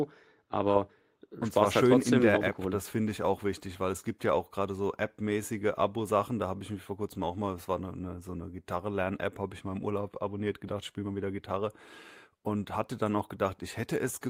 aber und zwar schön halt in der App, das finde ich auch wichtig, weil es gibt ja auch gerade so appmäßige mäßige Abo-Sachen, da habe ich mich vor kurzem auch mal, es war eine, eine, so eine Gitarre-Lern-App, habe ich mal im Urlaub abonniert, gedacht, ich spiele mal wieder Gitarre und hatte dann auch gedacht, ich hätte es